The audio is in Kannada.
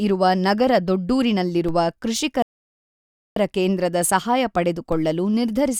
ಇರುವ ನಗರ ದೊಡ್ಡೂರಿನಲ್ಲಿರುವ ಕೃಷಿಕರ ಕೇಂದ್ರದ ಸಹಾಯ ಪಡೆದುಕೊಳ್ಳಲು ನಿರ್ಧರಿಸಿದ.